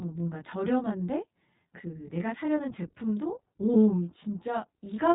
어, 뭔가 저렴한데 그 내가 사려는 제품도 오, 진짜 이